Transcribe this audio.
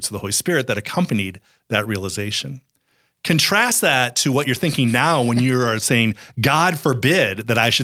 of the Holy Spirit that accompanied that realization. Contrast that to what you're thinking now when you are saying, God forbid that I should